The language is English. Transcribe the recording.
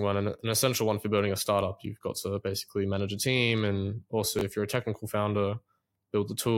one and an essential one for building a startup. You've got to basically manage a team, and also if you're a technical founder, build the tools